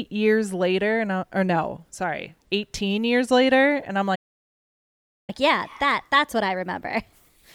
years later, and I, or no, sorry, 18 years later, and I'm like, yeah, that that's what I remember.